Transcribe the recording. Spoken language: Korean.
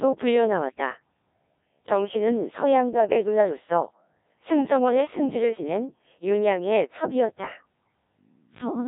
불려나왔다. 경신은 서양갑의 누나로서 승정원의 승지를 지낸 윤양의 첩이었다. 전하,